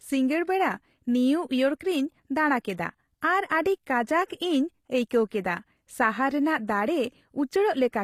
ᱥᱤᱸᱜᱟᱹᱲ ᱵᱮᱲᱟ New York ᱨᱮᱧ ᱫᱟᱲᱟᱠᱮᱫᱟ ᱟᱨ ᱟᱹᱰᱤ ᱠᱟᱡᱟᱠ ᱤᱧ ᱟᱹᱭᱠᱟᱹᱣ ᱠᱮᱫᱟ ᱾ ᱥᱟᱦᱟᱨ ᱨᱮᱱᱟᱜ ᱫᱟᱲᱮ ᱩᱪᱟᱹᱲᱚᱜ ᱞᱮᱠᱟ